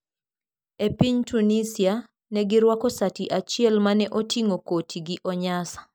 E piny Tunisia, ne girwako sati achiel ma ne oting'o koti gi onyasa.